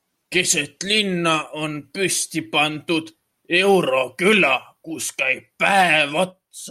Keset linna on püsti pandud euroküla, kus käib päev otsa